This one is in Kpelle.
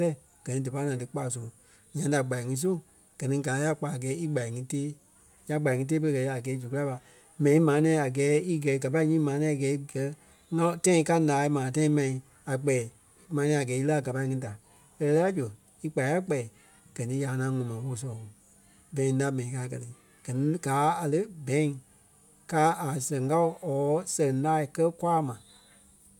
kɛtɛi gɛ ni dí pai naa dí kpa soŋ. Nyaŋ da kpa ŋí soŋ, gɛ ni gáa ya a kpa a gɛɛ í gba ŋí tée. Ya gba ŋí tée pere kɛ̀ le a gɛɛ zu kulai ɓa mɛni maa nɛ̃ɛ a gɛɛ í gɛ̀i kapa nyii maa nɛ̃ɛ í gɛi ɣaloŋ- tãi í kaa ǹaa maa tãi mɛi a kpɛɛ maa nɛ̃ɛ a gɛɛ í lí a gapai ŋí da e lɛ́ɛ la zu í kpa a kpɛɛ gɛ ni ya ŋaŋ ŋuŋ ma ɓo sɔlɔ ɓo bank la mɛni ŋai ka ti. Gɛ ni gáa a le, bank káa a soŋ kao or sɛŋ laa kɛ́ kwaa ma.